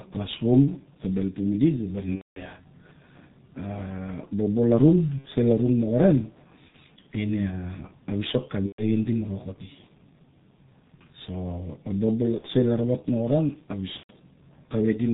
klasrum ta be elpim idi taba nenese iak. A bobo larun, se larun maoxaren ine a visok kawei arixen di ma kawei a rixen ma oxodi. A bobo se larawat moxa ren kawei diu